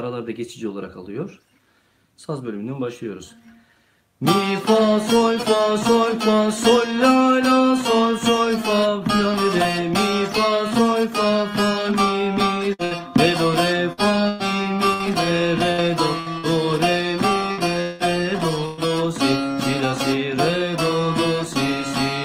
aralarda geçici olarak alıyor. Saz bölümünden başlıyoruz. Mi, fa, sol, fa, sol, fa, sol, la, la, sol, sol, fa, do, mi, re, mi, fa, sol, fa, fa, mi, mi, re, re, do, re, fa, mi, mi, re, re, do, do, re, mi, re, re, do, do, si, si, la, si, re, do, do, si, si,